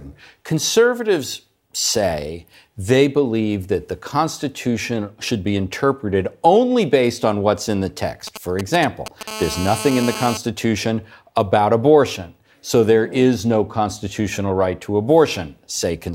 Conservatives say they believe that the Constitution should be interpreted only based on what's in the text. For example, there's nothing in the Constitution about abortion. So there is no constitutional right to abortion, say